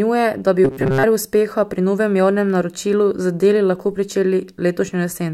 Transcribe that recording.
da bi v primeru uspeha pri novem javnem naročilu z deli lahko pričeli letošnjo jesen.